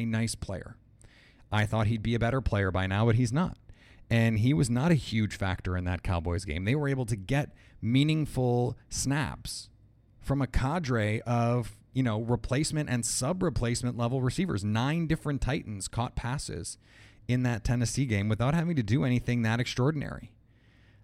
a nice player. I thought he'd be a better player by now, but he's not. And he was not a huge factor in that Cowboys game. They were able to get meaningful snaps from a cadre of you know, replacement and sub replacement level receivers. Nine different Titans caught passes in that Tennessee game without having to do anything that extraordinary.